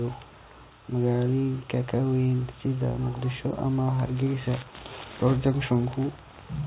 magaalooyinka waa weyn sida Muqdisho ama Hargeysa, road junction ku